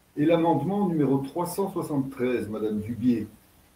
Et l’amendement numéro trois cent soixante-treize, madame Dubié